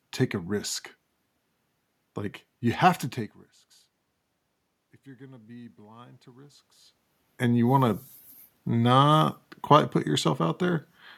take a risk, like you have to take risks. If you're going to be blind to risks and you want to not quite put yourself out there,